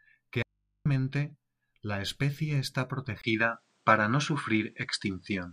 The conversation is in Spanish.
que actualmente la especie está protegida para no sufrir extinción.